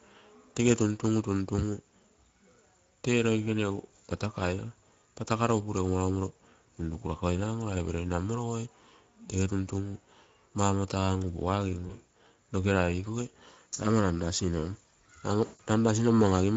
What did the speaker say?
Tege tuntungu, tuntungu tee roikene egu pata kai, patakaro egu upuro runrukukoinan oo rai peroinam moie. Tege tuntungu maumoro tangu puagim. Noke rai ikoge ama ranrasinom ransinommo an agimmoi